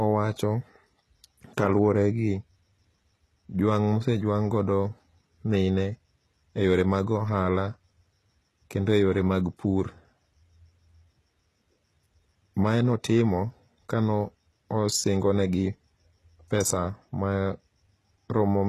owacho kaluore gi jwang' mosejwang' godo mine e yore mag ohala kendo e yore mag pur, mae notimo kane osingonegi pesa maromo